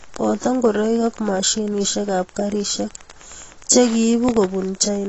boto ngoroik ak mashinisiekab karisiek che kiibu kobunu China